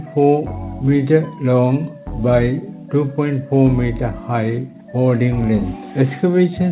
2.4 meter long by 2.4 meter high hoarding length. Excavation